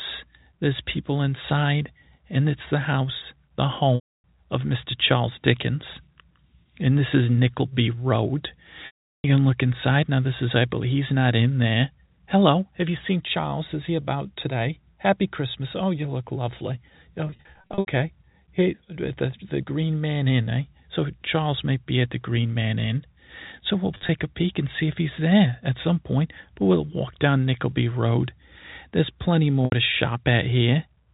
there's people inside, and it's the house, the home of Mr. Charles Dickens. And this is Nickleby Road. you can look inside. Now, this is, I believe, he's not in there. Hello, have you seen Charles? Is he about today? Happy Christmas. Oh, you look lovely. Oh, okay hit the, the Green Man Inn, eh? So Charles may be at the Green Man Inn. So we'll take a peek and see if he's there at some point, but we'll walk down Nickleby Road. There's plenty more to shop at here.